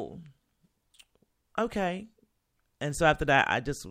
okay. And so after that, I just